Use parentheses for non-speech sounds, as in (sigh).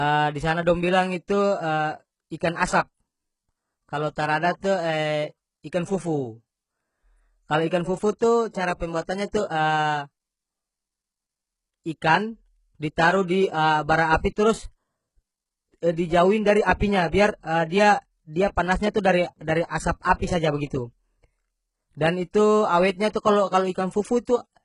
di sana dong bilang itu (hesitation) ikan asap kalo tarada tu (hesitation) ikan fufu kalo ikan fufu tu cara pembuatannya tu (hesitation) ikan ditaru di (hesitation) bara api trus e dijauhin dari apinya biar (hesitation) dia- dia panasnya tu dari- dari asap api saja bagitu dan itu awetnya tu kalo- kalo ikan fufu tu